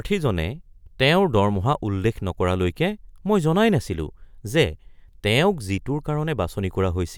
প্ৰাৰ্থীজনে তেওঁৰ দৰমহা উল্লেখ নকৰালৈকে মই জনাই নাছিলোঁ যে তেওঁক যিটোৰ কাৰণে বাছনি কৰা হৈছিল